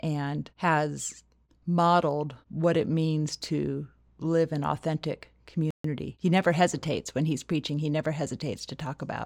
and has modeled what it means to live an authentic community. He never hesitates when he's preaching, he never hesitates to talk about